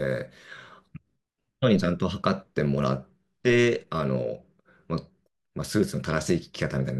で、人にちゃんと測ってもらって、あの、まあ、まあスーツの正しい着方みたい